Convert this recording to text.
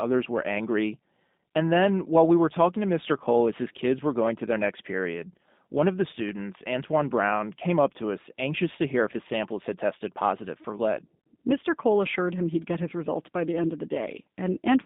others were angry. And then, while we were talking to Mr. Cole as his kids were going to their next period, one of the students, Antoine Brown, came up to us, anxious to hear if his samples had tested positive for lead. Mr. Cole assured him he'd get his results by the end of the day, and Antoine